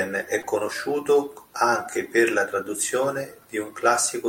è conosciuto anche per la traduzione di un classico